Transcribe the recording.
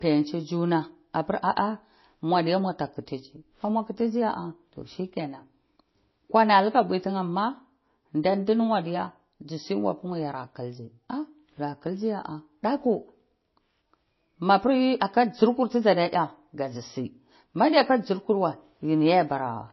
kufayince juna apir ah ah mwadiya mwada kitiyi muatitijya ah shikenan kwani atiga pwi tine ma nda ndini di dzi singwa apir ngwa yara kuldzi gura kuloziya a daku toh apir mapir aka chirkur tiglzaya kadzi si mdadi ya aka nzirkur wai yini yadiya barawai ka